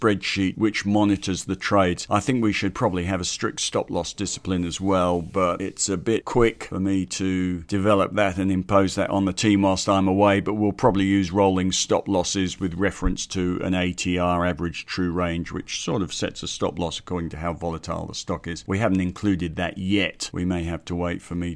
spreadsheet which monitors the trades. I think we should probably have a strict stop loss discipline as well, but it's a bit quick for me to develop that and impose that on the team whilst I'm away. But we'll probably use rolling stop losses with reference to an ATR average true range, which sort of sets a stop loss according to how volatile the stock is. We haven't included that yet. We may have to wait for me